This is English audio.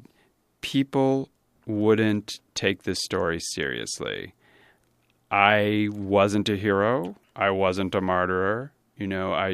people wouldn't take this story seriously. I wasn't a hero, I wasn't a martyr. You know, I